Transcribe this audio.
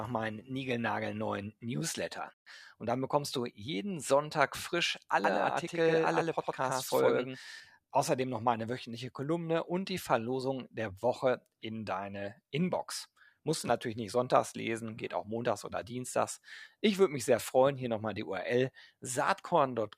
meinen niegelnagelneuen Newsletter. Und dann bekommst du jeden Sonntag frisch alle Artikel, alle Podcast-Folgen, außerdem noch meine wöchentliche Kolumne und die Verlosung der Woche in deine Inbox. Musst du natürlich nicht sonntags lesen, geht auch montags oder dienstags. Ich würde mich sehr freuen, hier nochmal die URL saatkorn.com